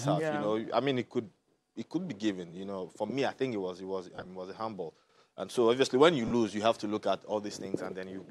-hmm. half. Yeah. You know, I mean, it could it could be given. You know, for me, I think it was it was I mean, it was a handball. And so obviously, when you lose, you have to look at all these things, and then you,